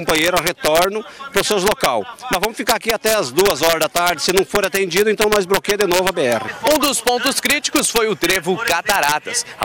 companheiras retornam para os seus local. Mas vamos ficar aqui até as duas horas da tarde, se não for atendido, então nós bloqueia de novo a BR. Um dos pontos críticos foi o trevo Cataratas. A